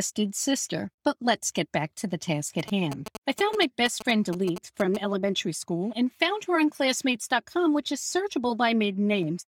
Twisted Sister. But let's get back to the task at hand. I found my best friend Delete from elementary school and found her on Classmates.com, which is searchable by maiden names.